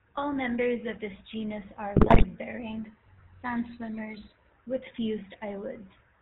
All members of this genus are live-bearing, sandswimmers, with fused eyelids.